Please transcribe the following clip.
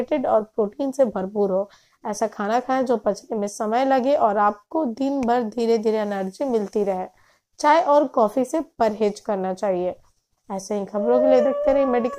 और प्रोटीन से भरपूर हो ऐसा खाना खाएं जो पचने में समय लगे और आपको दिन भर धीरे धीरे एनर्जी मिलती रहे चाय और कॉफ़ी से परहेज करना चाहिए ऐसे ही खबरों के लिए देखते रहिए मेडिकल